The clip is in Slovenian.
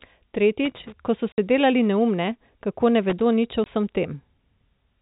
Tretjič, ko so se delali neumne, kako ne vedo nič o vsem tem.